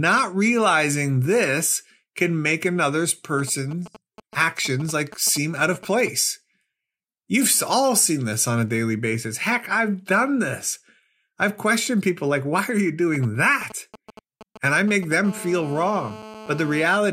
Not realizing this can make another's person's actions like seem out of place. You've all seen this on a daily basis. Heck, I've done this. I've questioned people like, why are you doing that? And I make them feel wrong. But the reality